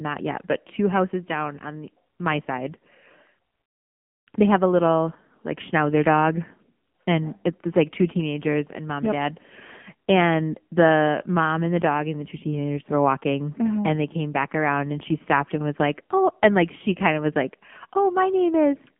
not yet, but two houses down on the, my side, they have a little like schnauzer dog. And it's like two teenagers and mom yep. and dad. And the mom and the dog and the two teenagers were walking uh-huh. and they came back around and she stopped and was like, Oh, and like she kind of was like, Oh, my name is